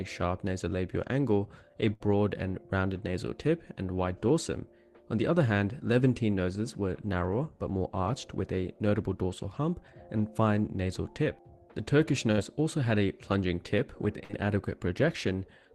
sharp nasolabial angle, a broad and rounded nasal tip, and wide dorsum. On the other hand, Levantine noses were narrower but more arched with a notable dorsal hump and fine nasal tip. The Turkish nose also had a plunging tip with inadequate projection,